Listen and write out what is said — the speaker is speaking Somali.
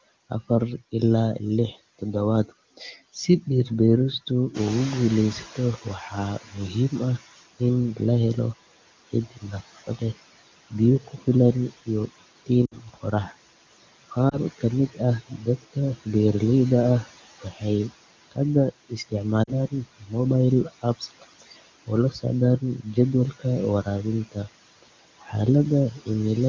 afar ilaa lix toddobaad. Si dhir-beeristu ugu guuleysato, waxaa muhiim ah in la helo ciid nafaqo leh, biyo ku filan, iyo iftiin qorrax. Qaar ka mid ah dadka beeraleyda ah waxay hadda isticmaalaan mobile apps si ay ula socdaan jadwalka waraabinta, xaaladda cimillada,